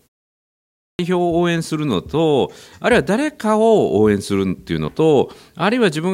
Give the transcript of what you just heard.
表を応援するのとあるいは誰かを応援するっていうのとあるいは自分